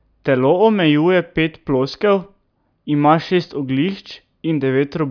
Telo omejuje pet ploskev, ima šest oglišč in devet